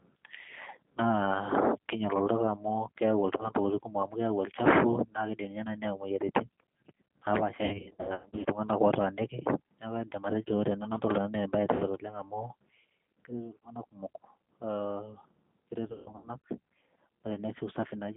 naa kinyial oltaka amu keyau oltaka ntokitin kumok amu keyau olchafu naa kidim ninye naaji neyau imoyiaritin napaashari aitamuoi iltung'anak otaaniki neeku kaidim atejo ore ena nadolta nanu naa embaye etipat oleng amu keretito iltung'anak kumok uh, keretito iltung'anak amu teneesi usafi nijo